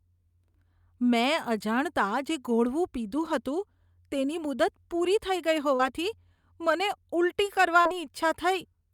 મેં અજાણતાં જે ઘોળવું પીધું હતું, તેની મુદત પૂરી થઈ ગઈ હોવાથી, મને ઉલટી થવાની ઈચ્છા થઈ.